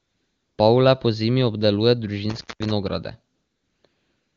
Pavle pozimi obdeluje družinske vinograde.